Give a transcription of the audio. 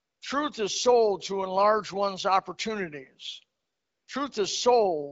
Truth is sold to enlarge one's opportunities. Truth is sold